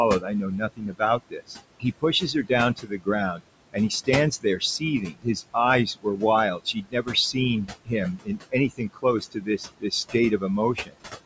followed. I know nothing about this. He pushes her down to the ground and he stands there seething. His eyes were wild. She'd never seen him in anything close to this, this state of emotion.